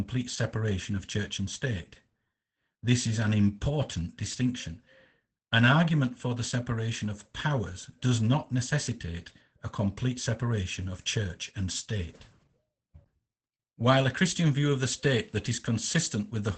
complete separation of church and state. This is an important distinction. An argument for the separation of powers does not necessitate a complete separation of church and state. While a Christian view of the state that is consistent with the